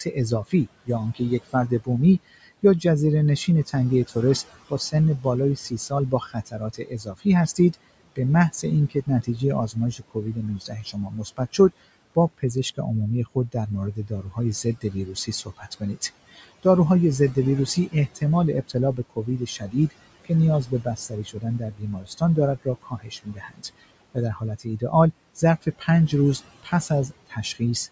اضافی یا آنکه یک فرد بومی یا جزیره نشین تنگه تورس با سن بالای سی سال با خطرات اضافی هستید به محض اینکه نتیجه آزمایش کووید 19 شما مثبت شد با پزشک عمومی خود در مورد داروهای ضد ویروسی صحبت کنید داروهای ضد ویروسی احتمال ابتلا به کووید شدید که نیاز به بستری شدن در بیمارستان دارد را کاهش میدهند و در حالت ایدئال ظرف پنج روز پس از تشخیص